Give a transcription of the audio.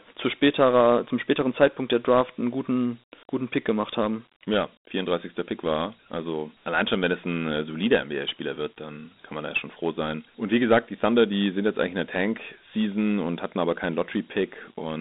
zu späterer, zum späteren Zeitpunkt der Draft einen guten, guten Pick gemacht haben. Ja, 34. Pick war. Also allein schon, wenn es ein äh, solider NBA-Spieler wird, dann kann man da ja schon froh sein. Und wie gesagt, die Thunder, die sind jetzt eigentlich in der Tank-Season und hatten aber keinen Lottery-Pick. Und